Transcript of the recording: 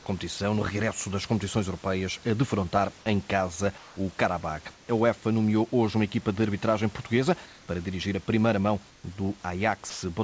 competição, no regresso das competições europeias, a defrontar em casa o Carabaque. A UEFA nomeou hoje uma equipa de arbitragem portuguesa para dirigir a primeira mão do Ajax